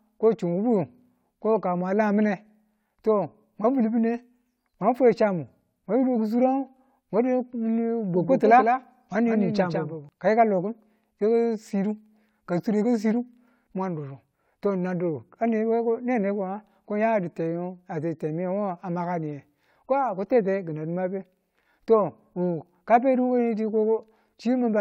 ko chunnu ku buyu ko ka mwan la mine to ma bunubu, mwa fwe chamu mwa yodu we kusurang mwa dwe bwau kwatila mwa nini̱ chambubu yu ka yika lokin yaka cidu ka sur nge yaka cidu mwandidu to nangdudu ka ni nga ko nene ko nga ko a ya di temi a makaniye ko nga tete kina di mabe to wuka bedu wukane kidi ko chi ng